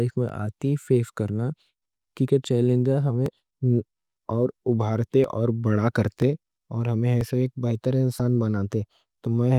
لائف میں، اس سے کچھ نہ کچھ ہمیں سیکھنے ملتا۔ تو میں